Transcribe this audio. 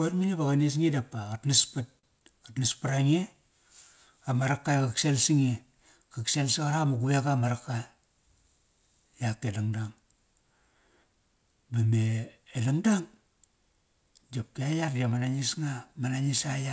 Koir mani va qa nes nge dapa qat naspat. Qak nas prange, ama raka i qak sel sange, qak sel sa qarak ama guega ma raka. Yak e dangdang. Ba me dangdang, di opki a yar di ama nangis nga, ma nangis a